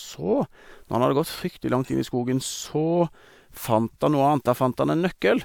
så, når han hadde gått fryktelig langt inn i skogen, så fant han noe annet, da fant han en nøkkel.